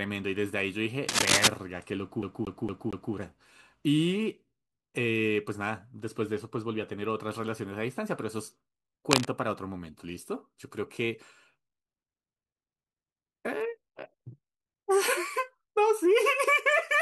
tremendo. Y desde ahí yo dije, verga, qué locura. Y eh, pues nada, después de eso pues volví a tener otras relaciones a distancia, pero eso es cuento para otro momento, ¿listo? Yo creo que... No, sí.